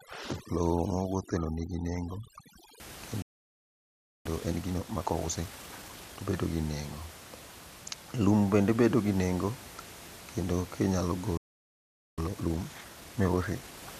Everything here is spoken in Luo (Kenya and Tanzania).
Lowo mowuotheno nigi nengo, kendo en gino ma kousi tobedo gi nengo. Lum bende bedo gi nengo, kendo kinyalo golo lum miusi